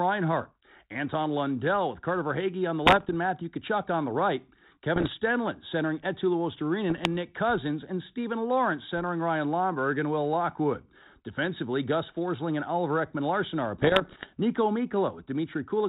Reinhart. Anton Lundell with Carter Verhaeghe on the left and Matthew Tkachuk on the right. Kevin Stenlund centering Eetu Luostarinen and Nick Cousins. And Steven Lorentz centering Ryan Lomberg and Will Lockwood. Defensively, Gus Forsling and Oliver Ekman Larsson are a pair. Niko Mikkola with Dmitry Kulikov